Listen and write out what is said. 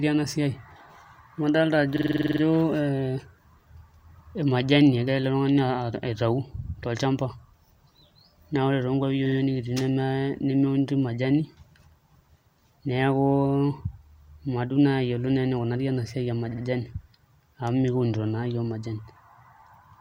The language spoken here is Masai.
ena siai amu idolta ajo majani egira ele tung'ani aitau tolchamba neeku ore toonkuapi nikitii iyiook nemeunitoi majani, neeku madup naa ayiolo enikunari ena siai e majani amu mekiunito naa iyiook majani.